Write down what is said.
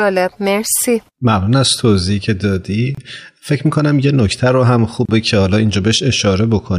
جالب مرسی ممنون از توضیحی که دادی فکر میکنم یه نکته رو هم خوبه که حالا اینجا بهش اشاره بکنیم